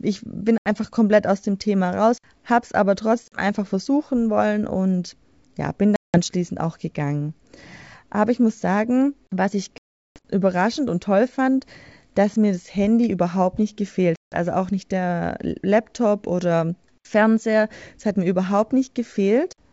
ich bin einfach komplett aus dem Thema raus, habe es aber trotzdem einfach versuchen wollen und ja, bin dann anschließend auch gegangen. Aber ich muss sagen, was ich überraschend und toll fand, dass mir das Handy überhaupt nicht gefehlt Also auch nicht der Laptop oder Fernseher. Es hat mir überhaupt nicht gefehlt.